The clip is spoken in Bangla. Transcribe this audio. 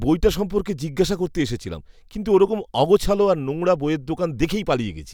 বইটা সম্পর্কে জিজ্ঞাসা করতে এসেছিলাম কিন্তু ওরকম অগোছালো আর নোংরা বইয়ের দোকান দেখেই পালিয়ে গেছি।